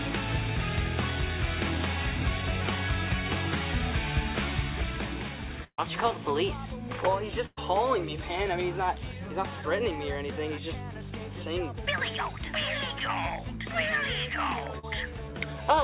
Why don't you call the police? Well, he's just calling me, Pan. I mean, he's not he's not threatening me or anything. He's just saying... Billy goat, Billy goat, Billy goat. Oh,